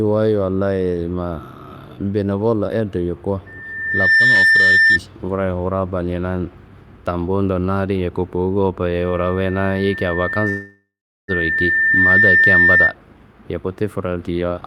wuyi Wallayi ma benevol eddo yuku, lamtamma furarki, ngura nguro abaniye nan tambundo na adi yuku kawu gowoko ye wurako ye na adi yikia vakans yiki ma dakian mbada yuku ti furarki. Yowo